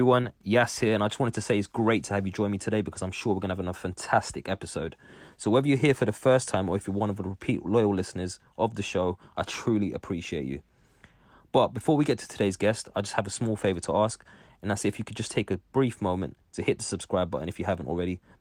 everyone, Yas here, and I just wanted to say it's great to have you join me today because I'm sure we're going to have another fantastic episode. So, whether you're here for the first time or if you're one of the repeat loyal listeners of the show, I truly appreciate you. But before we get to today's guest, I just have a small favor to ask, and that's if you could just take a brief moment to hit the subscribe button if you haven't already.